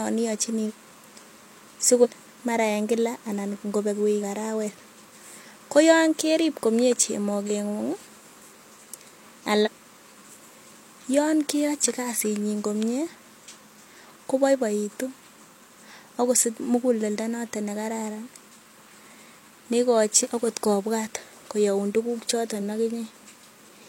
non iyochii mara en kila anan en wikit arawet. Ko yon kerib komye chemogeng'ung anan yon keyochi kasinyin komye koboiboitu ak kosich muguleldo ne kararan. Ne igochin agot kobwat koyoun tuguk choto ak inye.